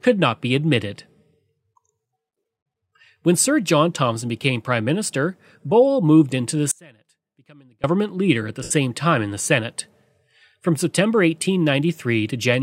could not be admitted. When Sir John Thompson became Prime Minister, Bowell moved into the government leader at the same time in the Senate. From September 1893 to January